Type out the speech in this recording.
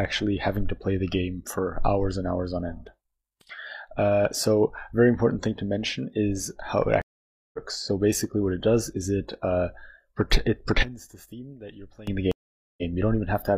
actually having to play the game for hours and hours on end. Uh, so very important thing to mention is how it actually works. So basically what it does is it uh, it pretends to Steam that you're playing the game. You don't even have to have